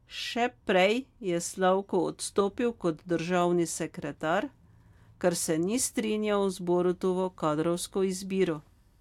Še prej je Slavko odstopil kot državni sekretar, ker se ni strinjal z Borutovo kadrovsko izbiro.